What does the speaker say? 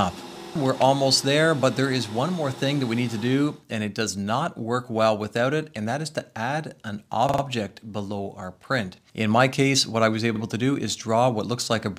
We're almost there, but there is one more thing that we need to do, and it does not work well without it, and that is to add an object below our print. In my case, what I was able to do is draw what looks like a